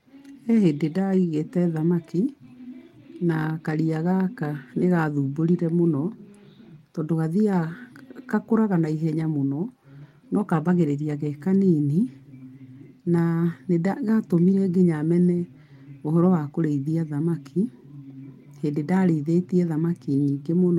He hĩndĩ ndaigĩte thamaki, na karia gaka nĩ gathũmbũrire mũno tondũ gathiaga, gakũraga na ihenya mũno, no kambagĩrĩria ge kanini, na nĩ gatũmire nginya mene ũhoro wa kũrĩithia thamaki, hĩndĩ ndarĩithĩtie thamaki nyingĩ mũno,